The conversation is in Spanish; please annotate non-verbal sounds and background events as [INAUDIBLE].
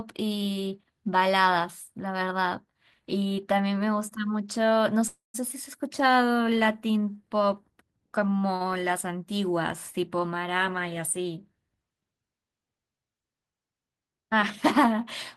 y baladas, la verdad. Y también me gusta mucho, no sé si has escuchado Latin pop como las antiguas, tipo Marama y así. [LAUGHS] Ah, [LAUGHS]